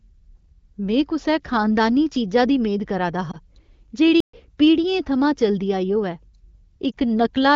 में कुसै खानदानी चीजा दी मेद करा दा हा, जेह्ड़ी पीढ़ियें थमां चलदी आई होऐ। इक नकला